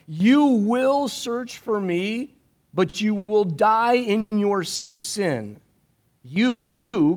You will search for me, but you will die in your sin. You